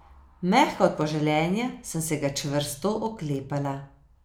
Mehka od poželenja sem se ga čvrsto oklepala.